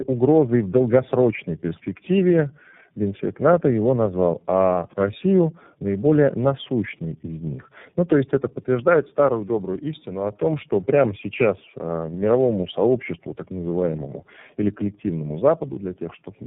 угрозой в долгосрочной перспективе генсек НАТО его назвал, а Россию наиболее насущной из них. Ну, то есть это подтверждает старую добрую истину о том, что прямо сейчас э, мировому сообществу, так называемому, или коллективному Западу, для, тех, что,